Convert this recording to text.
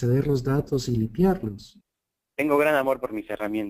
acceder a los datos y limpiarlos? Tengo gran amor por mis herramientas.